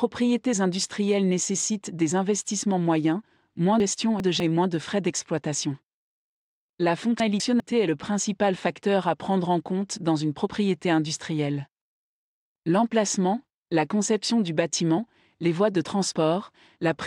propriétés industrielles nécessitent des investissements moyens, moins de gestion et moins de frais d'exploitation. La fonctionnalité est le principal facteur à prendre en compte dans une propriété industrielle. L'emplacement, la conception du bâtiment, les voies de transport, la